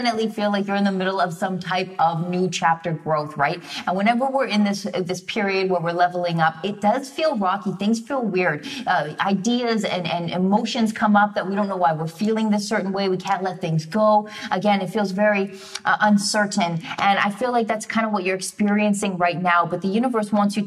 definitely feel like you're in the middle of some type of new chapter growth, right? And when whenever we're in this this period where we're leveling up, it does feel rocky. Things feel weird. Uh, ideas and, and emotions come up that we don't know why we're feeling this certain way. We can't let things go. Again, it feels very uh, uncertain. And I feel like that's kind of what you're experiencing right now. But the universe wants you